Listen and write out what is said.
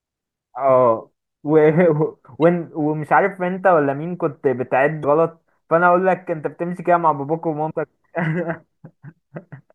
اه و... و... ون- ومش عارف انت ولا مين كنت بتعد غلط فانا اقول لك انت بتمشي كده مع باباك ومامتك